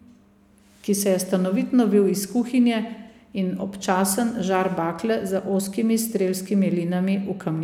ki se je stanovitno vil iz kuhinje, in občasen žar bakle za ozkimi strelskimi linami v